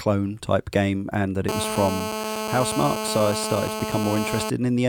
clone type game and that it was from Housemarque. So I started to become more interested. And in the